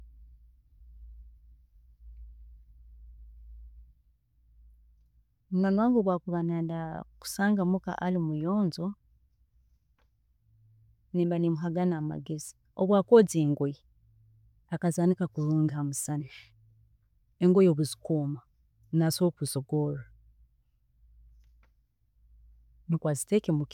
Omwaana wange obu akuba nayenda kwesanga muka ari muyonjo, nimba nimuha ganu amagezi, obu akwojya, akazaanika kulungi hamusana, engoye obu zikumara kwooma, nasobola kuzigoorra, nikwe aziteeke mu